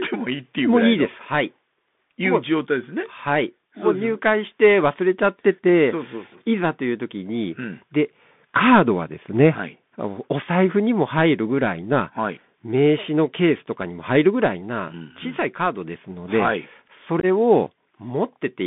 てもいいっていうぐらいのいいです、はい、いう状態ですね。はいを入会して忘れちゃってていざという時に、うん、でカードはですね、はい、お財布にも入るぐらいな、はい、名刺のケースとかにも入るぐらいな小さいカードですので、うんそれを持ってて